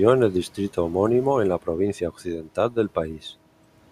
en el distrito homónimo en la provincia Occidental del país.